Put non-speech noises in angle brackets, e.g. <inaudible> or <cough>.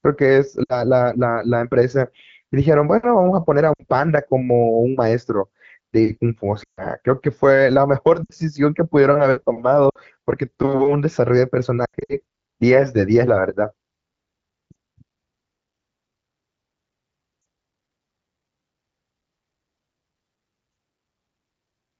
creo que es la, la, la, la empresa, y dijeron, bueno, vamos a poner a un panda como un maestro de Kung Fu. O sea, creo que fue la mejor <laughs> decisión que pudieron haber tomado porque tuvo un desarrollo de personaje 10 de 10, la verdad.